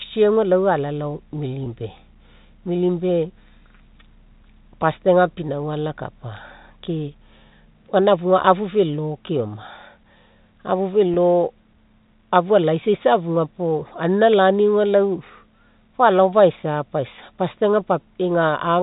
year lau ala lao milne bay. Milne bay pastor ega pinauga alakapai. Ke gaina afuga afu felo keoma, afu felo afu alaisasa afuga po anina lani aga fa lao faisa paisa. Pastor ega aga